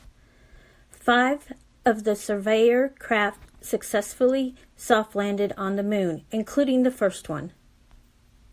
Five of the Surveyor craft successfully soft-landed on the moon, including the first one.